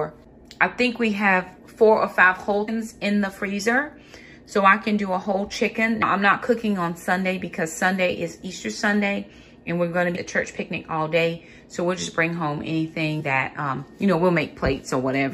I think we have four or five whole chickens in the freezer. So I can do a whole chicken. Now, I'm not cooking on Sunday because Sunday is Easter Sunday and we're going to be the church picnic all day. So we'll just bring home anything that, um, you know, we'll make plates or whatever